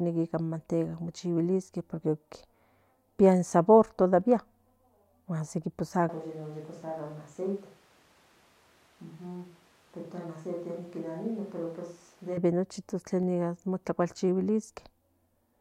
ammtechiguilisque pía in sabor sequinpues aco por eso usan el asite dañino pero debe